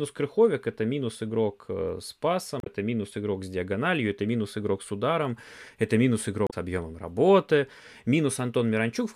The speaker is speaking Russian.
Крыховик — это минус игрок э, с пасом, это минус игрок с диагональю, это минус игрок с ударом, это минус игрок с объемом работы, минус Антон Миранчук в